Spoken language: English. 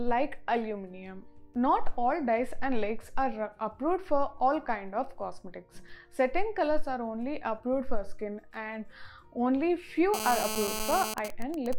like aluminium. Not all dyes and lakes are approved for all kind of cosmetics. Certain colors are only approved for skin and only few are approved for eye and lip